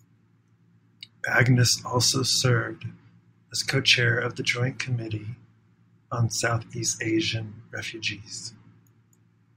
Agnos also served as co-chair of the Joint Committee on South East Asian Refugees.